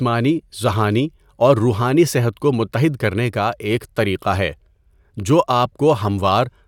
جسمانی ذہانی اور روحانی صحت کو متحد کرنے کا ایک طریقہ ہے جو آپ کو ہموارتا